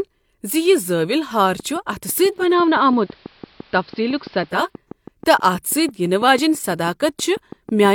ز یہ زٲویُل ہار چھ اتھٕ سۭتۍ بناونہٕ آمت؟ تفصیلُک سطح تہٕ اتھ سۭتۍ ینہٕ واجیٚنۍ صداقت چھ میانہ